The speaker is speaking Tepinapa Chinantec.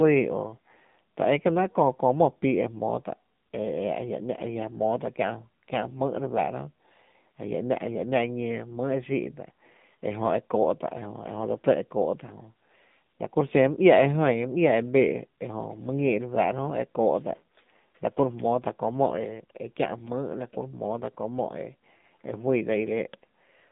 jlýy o ta e kienáá’ köö mó pii’ e jmóó tá’ e a jia’ ‘nⱥ’e jia’ jmóó tá’ kiä’ jmýy’ re fáá’ra a jia’ ‘nⱥ’ ñoo jmý’ e xíí’ tá’ e jö e kóó’ tá’ ejö e ekóó’ tá’ jö la kuro’ xen my iá e jÿy my iá e bee’ ejö my ñí re fáá’ra jö e koo’ tá’ lakuro’ jmoo tá’ köö mó e kiä’ jmýy’ e köö mó e fyy dsa i re é’